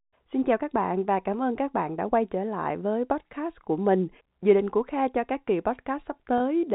Xin chào các bạn và cảm ơn các bạn đã quay trở lại với podcast của mình. Dự định của Kha cho các kỳ podcast sắp tới